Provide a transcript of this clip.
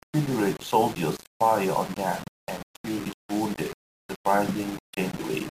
Confederate soldiers fire on them, and Q is wounded - surprising Janeway.